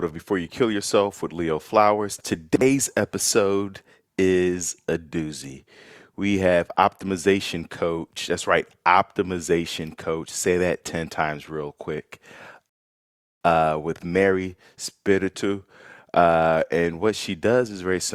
of Before You Kill Yourself with Leo Flowers. Today's episode is a doozy. We have optimization coach. That's right, optimization coach. Say that 10 times real quick. Uh, with Mary Spiritu. Uh, and what she does is very